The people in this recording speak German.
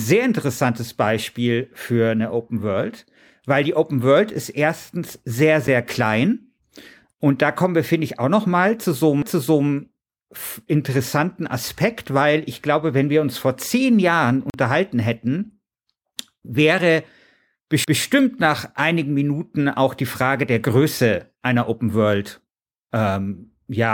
sehr interessantes Beispiel für eine Open World, weil die Open World ist erstens sehr, sehr klein. Und da kommen wir, finde ich, auch noch mal zu so einem interessanten Aspekt, weil ich glaube, wenn wir uns vor zehn Jahren unterhalten hätten, wäre bestimmt nach einigen Minuten auch die Frage der Größe einer Open World ähm, ja,